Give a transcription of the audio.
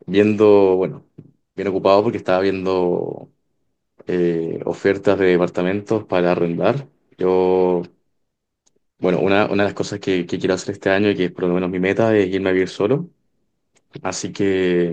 viendo, bueno, bien ocupado porque estaba viendo eh, ofertas de departamentos para arrendar. Yo, bueno, una, una de las cosas que, que quiero hacer este año y que es por lo menos mi meta es irme a vivir solo. Así que,